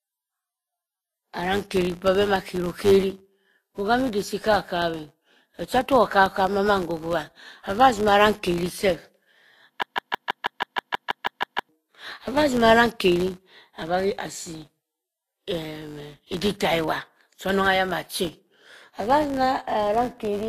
arankeri pah beh ma khero kheri. mohama idik si khabhoghap e. Ochatok okhabho khap mamann kho hubha e. Avaa sima arankeri sef, avaa sima arankeri asima asaa edita ewa cha anong aya machi e. Avaa sima arankeri